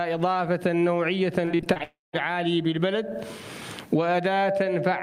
إضافة نوعية للتعليم العالي بالبلد وأداة